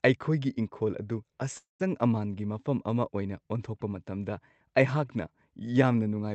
ꯑꯩꯈꯣꯏꯒꯤ ꯏꯪꯈꯣꯜ ꯑꯗꯨ ꯑꯁꯪ-ꯑꯃꯥꯟꯒꯤ ꯃꯐꯝ ꯑꯃ ꯑꯣꯏꯅ ꯑꯣꯟꯊꯣꯛꯄ ꯃꯇꯝꯗ ꯑꯩꯍꯥꯛꯅ ꯌꯥꯝꯅ ꯅꯨꯡꯉꯥꯏꯕ